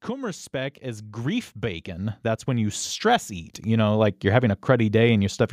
Kummerspeck is grief bacon. That's when you stress eat, you know, like you're having a cruddy day and you stuff